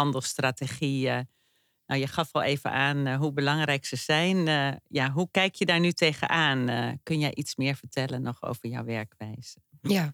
behandelstrategie. nou, je gaf al even aan hoe belangrijk ze zijn. ja, hoe kijk je daar nu tegenaan? kun jij iets meer vertellen nog over jouw werkwijze? Ja,